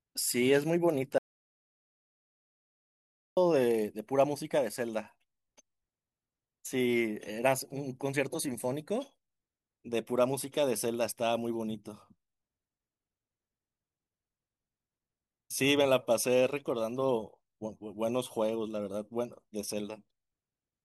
Sí, es muy bonita. de, de pura música de Zelda. Sí, era un concierto sinfónico de pura música de Zelda, estaba muy bonito. Sí, me la pasé recordando bu- bu- buenos juegos, la verdad, bueno, de Zelda.